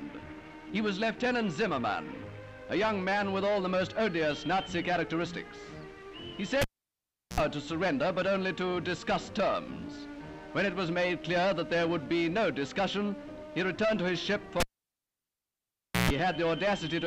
He was Lieutenant Zimmermann, a young man with all the most odious Nazi characteristics. He said to surrender, but only to discuss terms. When it was made clear that there would be no discussion, he returned to his ship for He had the audacity to